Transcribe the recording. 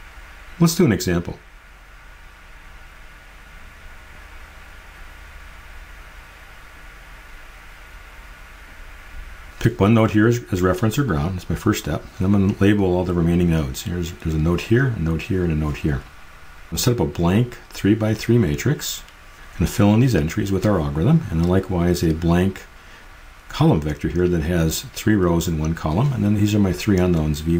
Let's do an example. pick one node here as, as reference or ground. It's my first step. And I'm going to label all the remaining nodes. Here's, there's a node here, a node here, and a node here. I'm going to set up a blank 3 by 3 matrix. I'm going to fill in these entries with our algorithm, and then likewise a blank column vector here that has three rows in one column. And then these are my three unknowns,